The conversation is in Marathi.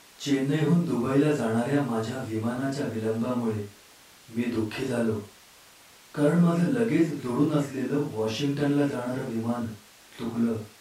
चेन्नईहून दुबईला जाणाऱ्या माझ्या विमानाच्या विलंबामुळे मी दुःखी झालो, कारण माझं लगेच जोडून असलेलं वॉशिंग्टनला जाणारं विमान चुकलं.